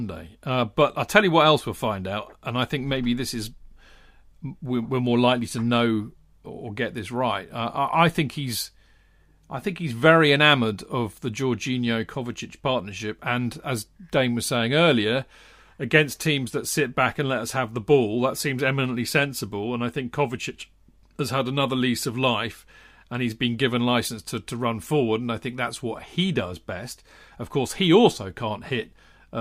Sunday. Uh, but I'll tell you what else we'll find out, and I think maybe this is we're more likely to know or get this right. Uh, I think he's, I think he's very enamoured of the Jorginho Kovacic partnership, and as Dayne was saying earlier, against teams that sit back and let us have the ball, that seems eminently sensible. And I think Kovacic has had another lease of life, and he's been given license to to run forward, and I think that's what he does best. Of course, he also can't hit